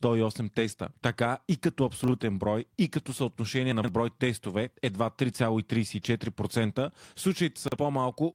теста. Така и като абсолютен брой, и като съотношение на брой тестове едва 3,34%, случаите са по-малко